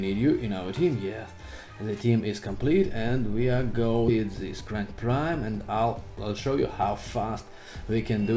need you in our team, Yeah. The team is complete and we are going defeat this Krang Prime and I'll, I'll show you how fast we can do